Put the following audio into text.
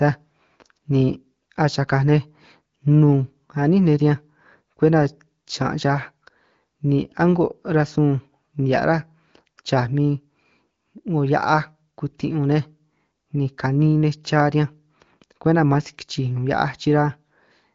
ta ni achakaj nej nnun a'nín nej riñanj kwenta chaan' chaj ni a'ngo rasun nihia' ráj chaj min 'ngo hia'aj kutin' ñun nej, ni kanin nej cha riñanj kwenta man si kichij ñun hia'aj chira,